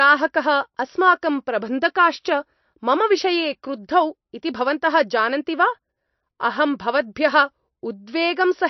ग्राहकः, अस्माकं प्रबन्धकाश्च मम विषये क्रुद्धौ इति भवन्तः जानन्ति वा? अहं भवद्भ्यः उद्वेगं